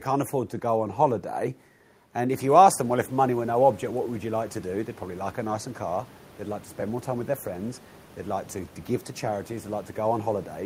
can't afford to go on holiday. And if you ask them, well, if money were no object, what would you like to do? They'd probably like a nicer car, they'd like to spend more time with their friends, they'd like to, to give to charities, they'd like to go on holidays.